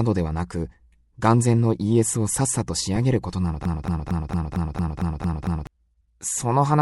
どではなく眼前の ES をさっさと仕上げることなのだその話